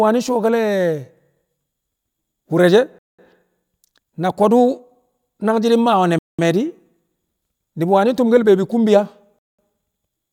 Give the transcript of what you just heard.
wani̱ su̱wo̱ke̱l le̱ wu̱re̱ she̱ na ko̱du̱ nangji̱ di̱ maa we̱ ne̱m di̱ ni̱bi̱ wani̱ tu̱mke̱l le̱ be̱e̱bi̱ kumbiya